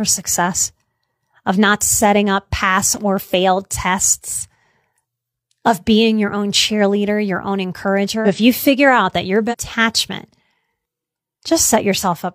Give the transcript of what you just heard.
success, of not setting up pass or fail tests, of being your own cheerleader, your own encourager. if you figure out that your detachment, just set yourself up